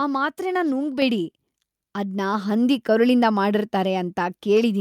ಆ ಮಾತ್ರೆನ ನುಂಗ್ಬೇಡಿ. ಅದ್ನ ಹಂದಿ ಕರುಳಿಂದ ಮಾಡಿರ್ತಾರೆ ಅಂತ ಕೇಳಿದೀನಿ